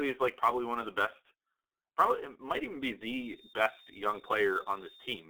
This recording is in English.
is like probably one of the best, probably it might even be the best young player on this team.